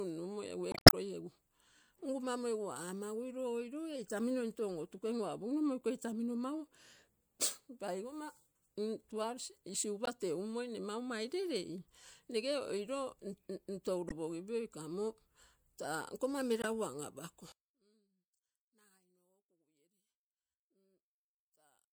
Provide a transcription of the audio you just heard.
nunumo egu ege loi egu igumamo egu amagui too oilo ee itemino omotugem, egu apogino omo iko itemino mau paigoma paigoma tuasi isikupa teumoi nne mau mairee rei. Nege oilo ntoulopogipio iko kamo taa nkonma meragu anapago mm, nagai noo ogo kuguiere mm taa